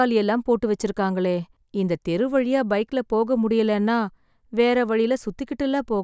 எல்லாம் போட்டு வெச்சிருக்காங்களே... இந்த தெரு வழியா பைக்ல போக முடியலன்னா, வேற வழில சுத்திகிட்டுல